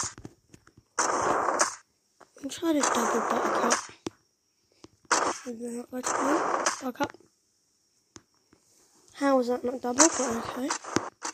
i try to double buttercup. Is that what it's Buttercup. How was that not double? But okay.